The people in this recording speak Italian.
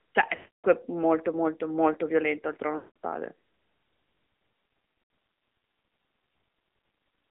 Cioè è comunque molto, molto, molto violento il Trono Spade.